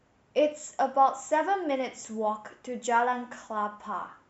it's about seven minutes' walk to Jalan Klapa